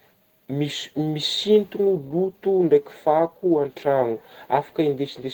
mis-misintogno loto ndraiky fako an-trano, afaka